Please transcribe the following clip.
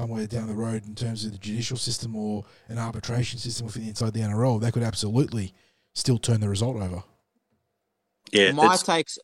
somewhere down the road in terms of the judicial system or an arbitration system within the inside the NRL, they could absolutely still turn the result over. Yeah, my takes,